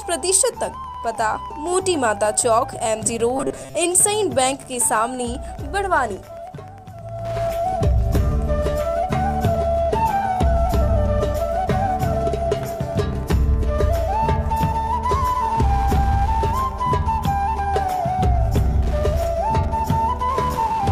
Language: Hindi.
प्रतिशत तक पता मोटी माता चौक एमजी रोड इंसाइन बैंक के सामने बड़वानी